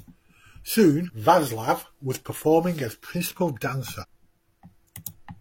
Soon Vaslav was performing as principal dancer.